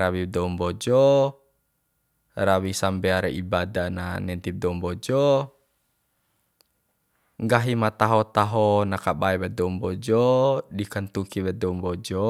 karawi dou mbojo rawi sambea ra ibada na nentib dou mbojo nggahi ma taho taho na kabaeb dou mbojo di kantuki wea dou mbojo